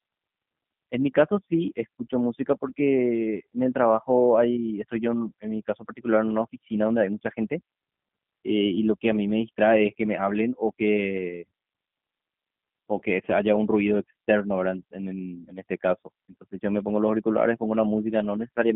En mi caso sí escucho música porque en el trabajo hay, estoy yo en, en mi caso particular en una oficina donde hay mucha gente eh, y lo que a mí me distrae es que me hablen o que, o que se haya un ruido externo, ¿verdad? En, en, en este caso. Entonces yo me pongo los auriculares, pongo una música no necesariamente